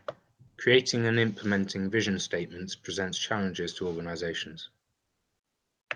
Creating and implementing vision statements presents challenges to organizations.